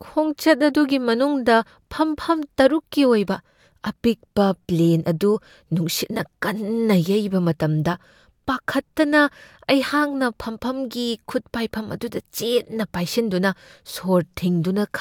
ꯈꯣꯡꯆꯠ ꯑꯗꯨꯒꯤ ꯃꯅꯨꯡꯗ ꯐꯝꯐꯝ ꯇꯔꯨꯛꯀꯤ ꯑꯣꯏꯕ ꯑꯄꯤꯛꯄ ꯄ꯭ꯂꯦꯟ ꯑꯗꯨ ꯅꯨꯡꯁꯤꯠꯅ ꯀꯟꯅ ꯌꯩꯕ ꯃꯇꯝꯗ ꯄꯥꯈꯠꯇꯅ ꯑꯩꯍꯥꯛꯅ ꯐꯝꯐꯝꯒꯤ ꯈꯨꯠ ꯄꯥꯏꯐꯝ ꯑꯗꯨꯗ ꯆꯦꯠꯅ ꯄꯥꯏꯁꯤꯟꯗꯨꯅ ꯁꯣꯔ ꯊꯤꯡꯗꯨꯅ